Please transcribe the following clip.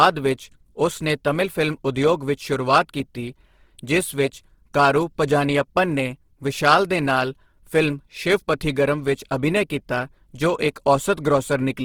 ਬਾਅਦ ਵਿੱਚ, ਉਸ ਨੇ ਤਮਿਲ ਫ਼ਿਲਮ ਉਦਯੋਗ ਵਿੱਚ ਸ਼ੁਰੂਆਤ ਕੀਤੀ, ਜਿਸ ਵਿੱਚ ਕਾਰੂ ਪਝਾਨੀਅੱਪਨ ਨੇ ਵਿਸ਼ਾਲ ਦੇ ਨਾਲ ਫ਼ਿਲਮ ਸ਼ਿਵਪੱਥੀਗਰਮ ਵਿੱਚ ਅਭਿਨੈ ਕੀਤਾ, ਜੋ ਇੱਕ ਔਸਤ ਗ੍ਰੋਸਰ ਨਿਕਲੀ।